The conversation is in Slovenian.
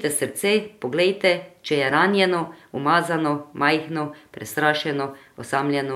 srce, poglejte, če je ranjeno, umazano, majhno, prestrašeno, osamljeno,